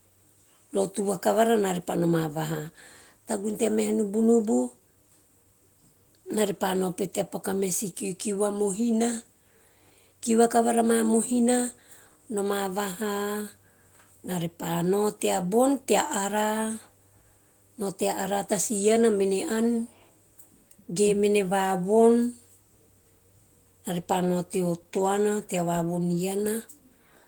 lotu vakavara ena repa noma vaha. Tagune tea meha nubunubu na repa nao pete tea paku to meha si kiu, kiu va mohina, kiu vakavara ma mohina noma vaha ena repa nao teabon tea ara ta si iana mene ann ge mene vanom, ena repa nao tea toana tea vavon iana,